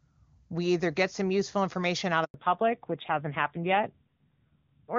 we either get some useful information out public, which hasn't happened yet, or